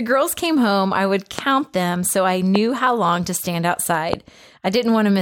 girls came home, I would count them so I knew how long to stand outside. I didn't want to